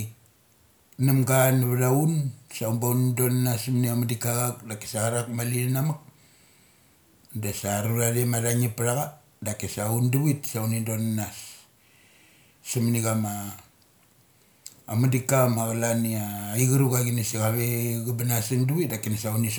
namga navthaaun sa pa un don namas samaka madiak achak dakasa charak mali na muk masa arura are matha ngip pthacha sa un davit da uni don nanas samani ama madik ma calania aichuruch a inasa ave cha bunasung davit dakini sa uni